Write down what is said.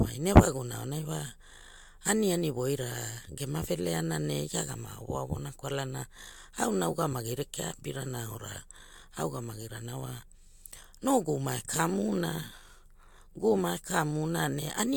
wai ne ewaguna anai wa aniani voira gema veleana ne ia gama awoawo na kwalana auna ugamagi rekea a apirana aura a gamagi ara wa no uguma e kamuna guma e kamuna ne